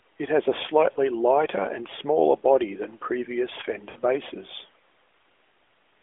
It has a slightly lighter and smaller body than previous Fender basses.